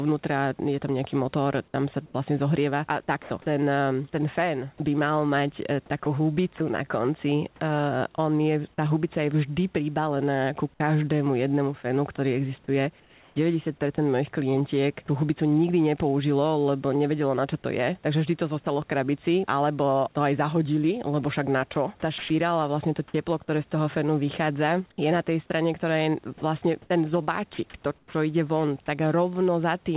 dovnútra, je tam nejaký motor, tam sa vlastne zohrieva a takto. Ten, ten fén by mal mať e, takú hubicu na konci. Uh, on je, tá hubica je vždy pribalená ku každému jednému fénu, ktorý existuje. 90% mojich klientiek tú hubicu nikdy nepoužilo, lebo nevedelo, na čo to je. Takže vždy to zostalo v krabici, alebo to aj zahodili, lebo však však na čo. Tá špirála, vlastne to teplo, ktoré z toho fenu vychádza, je na tej strane, ktorá je vlastne ten zobáčik, to, čo ide von, tak rovno za tým